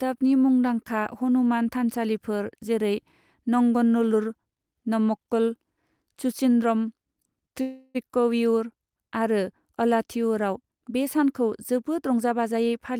हादाबनि मुंदांखा हनुमान थानसालिफोर, जेरै नंगनल्लूर, नमक्कल, सुचिन्द्रम, थ्रिक्कवियुर आरो अलाथीयूराव बे सानखौ जोबोद रंजा बाजायै